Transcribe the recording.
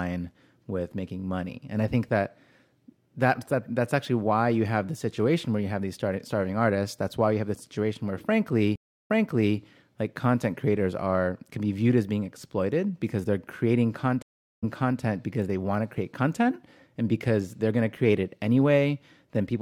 align with making money. And I think that that, that that's actually why you have the situation where you have these starving artists. That's why you have the situation where, frankly, like content creators are can be viewed as being exploited because they're creating content because they want to create content and because they're going to create it anyway. Then people